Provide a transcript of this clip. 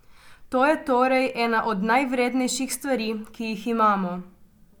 To je torej ena od najvrednejših stvari, ki jih imamo.